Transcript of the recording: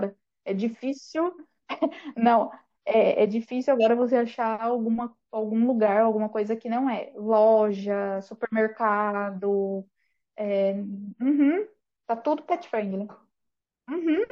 É difícil Não, é, é difícil agora você achar alguma, algum lugar, alguma coisa que não é. Loja, supermercado, é, uhum, tá tudo pet friendly. Uhum,